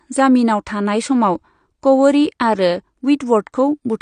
जामिनाव थानाय समाव क'वरी आरो व्हिटवर्थखौ